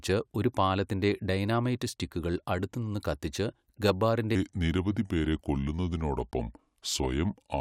ഒരു പാലത്തിന്റെ ഡൈനാമൈറ്റ് സ്റ്റിക്കുകൾ അടുത്തുനിന്ന് കത്തിച്ച് ഗബ്ബാറിന്റെ നിരവധി പേരെ കൊല്ലുന്നതിനോടൊപ്പം സ്വയം